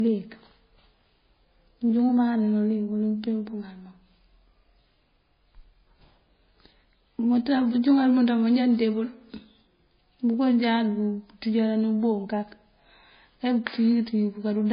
uliyëk. Bëënjúŋ umani ná uliyëk wulwi mpeewun pëëŋal mak. Bëëmëëntaŋ bëënjúŋar bëëmëënţ bun, máa já de bul bookoonjáaţ bëëntíjdari ubooŋ kak. Ajá bëëntíjin këëntíjin